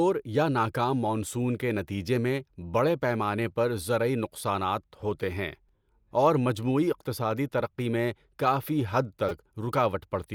یا ناکام مانسون کے نتیجے میں بڑے پیمانے پر زرعی نقصانات ہوتے ہیں اور مجموعی اقتصادی ترقی میں کافی حد تک رکاوٹ پڑتی